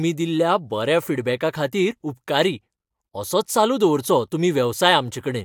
दिल्ल्या बऱ्या फीडबॅका खातीर उपकारी, असोच चालू दवरचो तुमी वेवसाय आमचेकडेन.